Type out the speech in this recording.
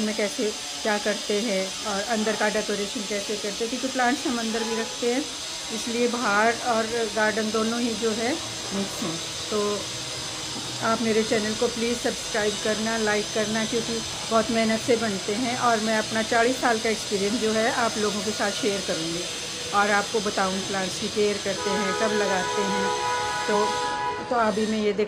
में कैसे क्या करते हैं और अंदर का डेकोरेशन कैसे करते हैं क्योंकि प्लांट्स हम अंदर भी रखते हैं इसलिए बाहर और गार्डन दोनों ही जो है मिक्स हैं तो आप मेरे चैनल को प्लीज़ सब्सक्राइब करना लाइक करना क्योंकि बहुत मेहनत से बनते हैं और मैं अपना चालीस साल का एक्सपीरियंस जो है आप लोगों के साथ शेयर करूँगी और आपको बताऊँगी प्लांट्स की केयर करते हैं कब लगाते हैं तो तो अभी मैं ये